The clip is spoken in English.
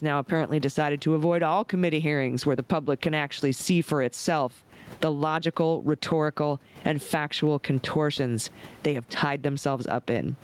now apparently decided to avoid all committee hearings where the public can actually see for itself the logical, rhetorical, and factual contortions they have tied themselves up in.